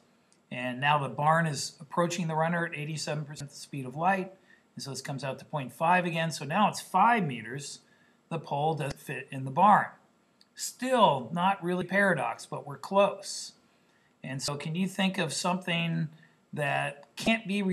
And now the barn is approaching the runner at 87% the speed of light. And so this comes out to 0.5 again. So now it's 5 meters. The pole doesn't fit in the barn. Still not really a paradox, but we're close. And so can you think of something that can't be